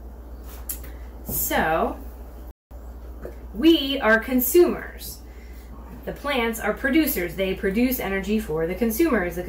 So we are consumers. The plants are producers. They produce energy for the consumers. The